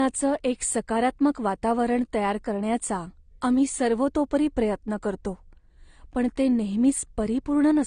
एक सकारात्मक वातावरण तयार करण्याचा आम्ही सर्वतोपरी प्रयत्न करतो, पण ते नेहमीच परिपूर्ण